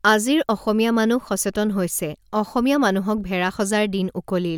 আজিৰ অসমীয়া মানুহ সচেতন হৈছে অসমীয়া মানুহক ভেড়া সজাৰ দিন উকলিল